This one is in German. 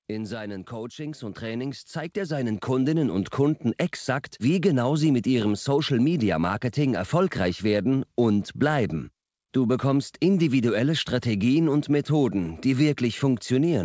In seinen Coachings und Trainings zeigt er seinen Kundinnen und Kunden exakt, wie genau sie mit ihrem Social Media Marketing erfolgreich werden und bleiben. Du bekommst individuelle Strategien und Methoden, die wirklich funktionieren